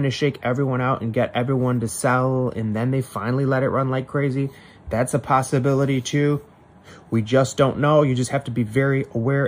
to shake everyone out and get everyone to sell and then they finally let it run like crazy? That's a possibility too. We just don't know. You just have to be very aware